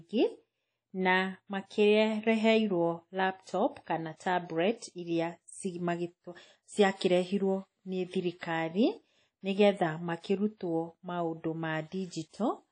na makĩreheirwo laptop kana tablet irĩa ciakĩrehirwo nĩ thirikari, nĩgetha makĩrutwo maũndũ ma ndinjito,